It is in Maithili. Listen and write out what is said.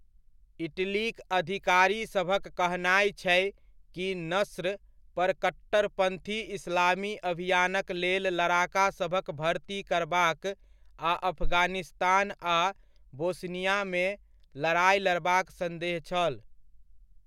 इटलीक अधिकारीसभक कहनाय छै कि नस्र पर कट्टरपन्थी इस्लामी अभियानक लेल लड़ाकासभक भर्ती करबाक आ अफगानिस्तान आ बोस्नियामे लड़ाइ लड़बाक सन्देह छल।